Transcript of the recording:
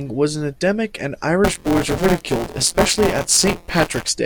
was endemic and Irish boys were ridiculed, especially at Saint Patrick's